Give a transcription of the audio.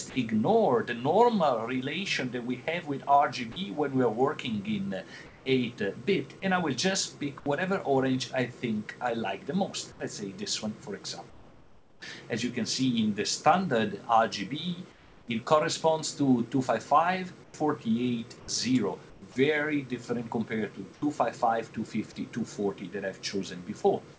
ignore the normal relation that we have with RGB when we are working in 8-bit, and I will just pick whatever orange I think I like the most. Let's say this one, for example. As you can see in the standard RGB, it corresponds to 255 very different compared to 255, 250, 240 that I've chosen before.